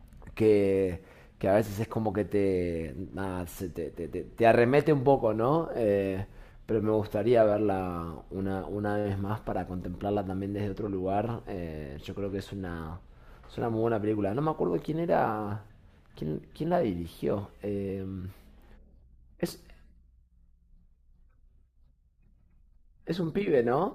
que, que a veces es como que te, nada, se te, te- te- te arremete un poco, ¿no? Eh, pero me gustaría verla una, una vez más para contemplarla también desde otro lugar. Eh, yo creo que es una, es una muy buena película. No me acuerdo quién era, quién, quién la dirigió. Eh, es, es un pibe, ¿no?